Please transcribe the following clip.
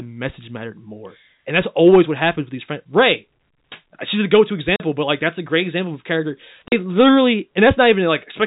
message mattered more. And that's always what happens with these friends. Rey, she's a go-to example, but like that's a great example of character. They literally, and that's not even like